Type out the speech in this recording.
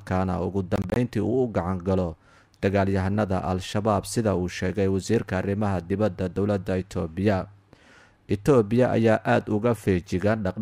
markaana ugu dambeyntii uu u gacangalo dagaalyahanada al-shabaab sida uu sheegay wasiirka arrimaha dibadda dowladda itoobiya etoobiya ayaa aada uga feejigan